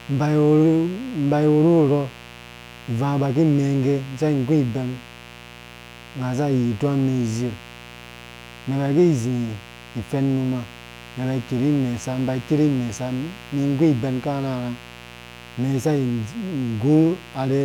mba wurhu mba iwurhu uro ivangã ba ki mɛɛ ngge mĩ saki ngũ ibɛn ngã za yituwa mĩ zirh mɛn baki zɨ ifɛn numã mɛn ba tirhi mesa mum bai tirhi mesa mĩ ngũ ibɛn akarhãrhã mɛn sai ngʊ arherhe